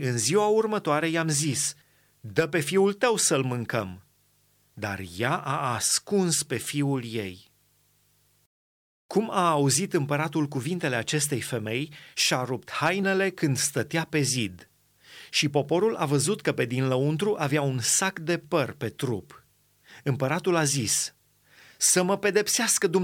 în ziua următoare i-am zis, Dă pe fiul tău să-l mâncăm dar ea a ascuns pe fiul ei. Cum a auzit împăratul cuvintele acestei femei, și-a rupt hainele când stătea pe zid. Și poporul a văzut că pe din lăuntru avea un sac de păr pe trup. Împăratul a zis, să mă pedepsească